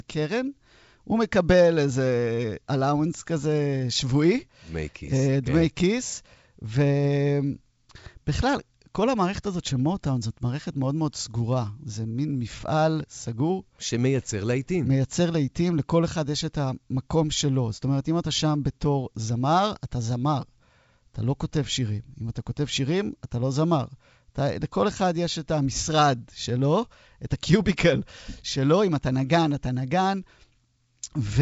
קרן. הוא מקבל איזה אלאונס כזה שבועי. דמי כיס. Uh, דמי כן. כיס. ובכלל, כל המערכת הזאת של מוטאון זאת מערכת מאוד מאוד סגורה. זה מין מפעל סגור. שמייצר להיטים. מייצר להיטים, לכל אחד יש את המקום שלו. זאת אומרת, אם אתה שם בתור זמר, אתה זמר. אתה לא כותב שירים. אם אתה כותב שירים, אתה לא זמר. אתה, לכל אחד יש את המשרד שלו, את הקיוביקל שלו. אם אתה נגן, אתה נגן.